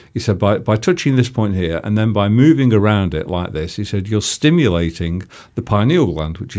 He said, by, by touching this point here and then by moving around it like this, he said, you're stimulating the pineal gland, which